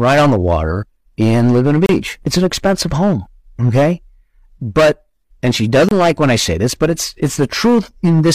right on the water in Laguna Beach. It's an expensive home, okay? But and she doesn't like when I say this, but it's it's the truth in this